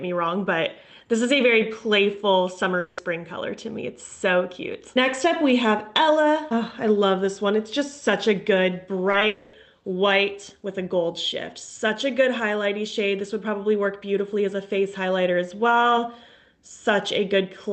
me wrong, but this is a very playful summery spring color to me. It's so cute. Next up we have Ella. Oh, I love this one. It's just such a good bright, white with a gold shift. Such a good highlighty shade. This would probably work beautifully as a face highlighter as well such a good